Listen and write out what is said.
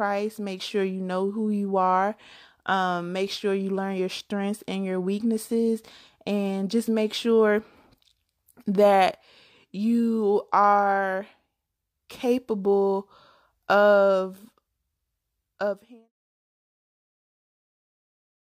Christ. Make sure you know who you are. Um, make sure you learn your strengths and your weaknesses. And just make sure that you are capable of of handling conflict and you